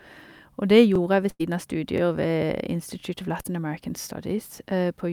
Og det gjorde jeg ved siden av studier ved Institute of Latin American Studies på